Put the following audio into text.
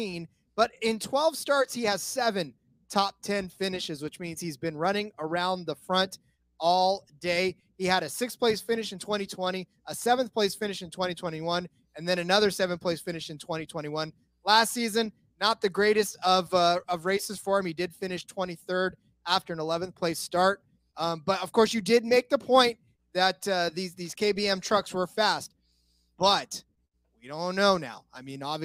but in 12 starts, he has seven top 10 finishes, which means he's been running around the front all day. He had a sixth place finish in 2020, a seventh place finish in 2021, and then another seventh place finish in 2021. Last season, not the greatest of uh, of races for him. He did finish 23rd after an 11th place start, um, but of course, you did make the point that uh, these these KBM trucks were fast, but we don't know now. I mean,